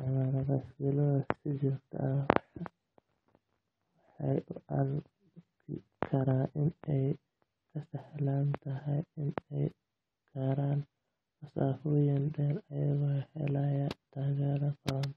baaskiilada si joogto ah waxay u arki karaan in ay ka sahlan tahay in ay gaaraan masaafooyin dheer, iyagoo helaya taageero koronto oo fududeynaysa